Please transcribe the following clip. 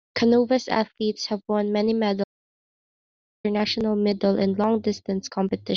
Canova's athletes have won many medals international middle and long distance